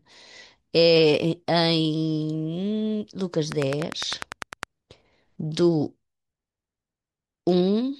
É em Lucas 10 do um